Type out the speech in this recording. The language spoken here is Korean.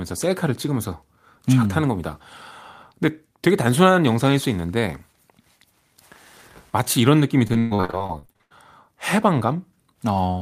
하면서 셀카를 찍으면서 쫙 음. 타는 겁니다. 근데 되게 단순한 영상일 수 있는데 마치 이런 느낌이 드는 거예요. 해방감? 어.